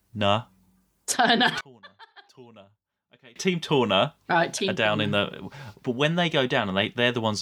Turner. Torna. Torna. Okay, Team Torna right, team are down Torna. in the. But when they go down, and they, they're the ones